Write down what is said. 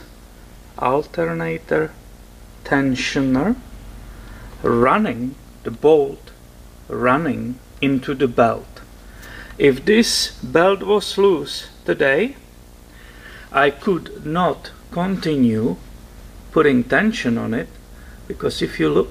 Alternator, tensioner, running the bolt running into the belt. If this belt was loose today, I could not continue putting tension on it because if you look,